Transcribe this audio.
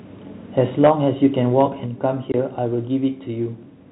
as long as you can walk and come here I will give it to you